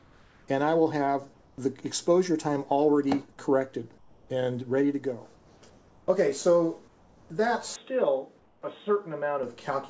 And I will have the exposure time already corrected and ready to go. Okay, so that's still a certain amount of